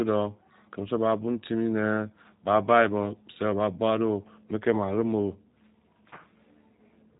do kemese ba bonu timi ne ba ni bo se ba pai ro mu ke ma re mo